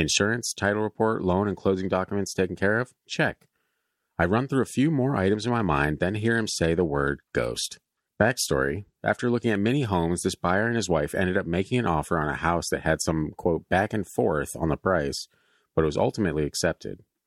Insurance, title report, loan, and closing documents taken care of? Check. I run through a few more items in my mind, then hear him say the word ghost. Backstory After looking at many homes, this buyer and his wife ended up making an offer on a house that had some, quote, back and forth on the price, but it was ultimately accepted.